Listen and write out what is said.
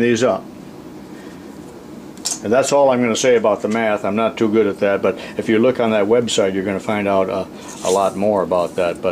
these up. And that's all I'm going to say about the math. I'm not too good at that, but if you look on that website, you're going to find out a, uh, a lot more about that. But